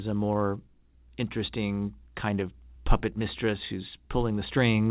as a more interesting kind of puppet mistress who's pulling the strings